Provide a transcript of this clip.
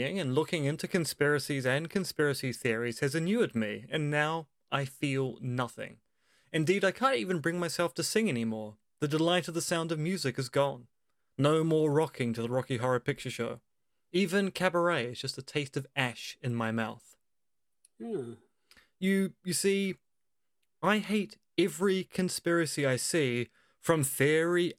and looking into conspiracies and conspiracy theories has inured me, and now I feel nothing. Indeed, I can't even bring myself to sing anymore. The delight of the sound of music is gone. No more rocking to the Rocky Horror Picture Show. Even cabaret is just a taste of ash in my mouth. Hmm. You you see, I hate every conspiracy I see from theory